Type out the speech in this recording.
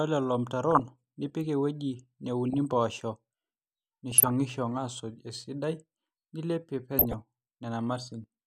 lelo mutaron nipik ewueji neuni mpoosho neishong'ishong aasuja esidai nilepie penyo nena martin